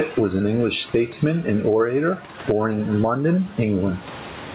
was an English statesman and orator, born in London, England.